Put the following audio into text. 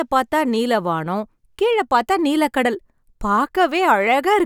பாத்தா நீல வானம் கீழ பாத்தா நீல கடல் பாக்கவே அழகா